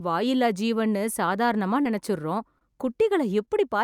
வாயில்லா ஜீவன்னு சாதாரணமா நினச்சுரோம், குட்டிகள எப்படி